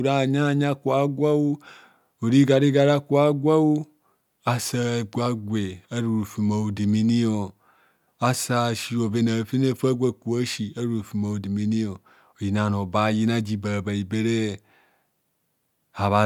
ora bha–yayi aka gwao ora igarigari aka gwao asa gwagwe ara rofem a'odemeneo asa si bhoven a'fenana fa gwo aka si ara rofem a'odemene oyina bhanor babha yina ji ibabai bere